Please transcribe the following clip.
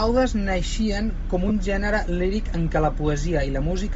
laudes naixien com un gènere líric en què la poesia i la música